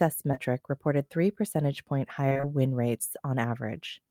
metric reported 3 percentage point higher win rates on average.